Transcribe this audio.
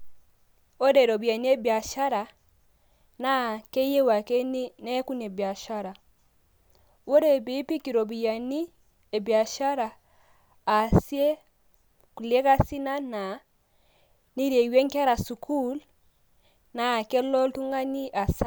Ore ropiani e biashara naaa keyeu ake neeku ne biashara. Ore piipik iropiani e biashara aasie kulie kasin ena nirewue nkera sukuul naa kelo oltugani asara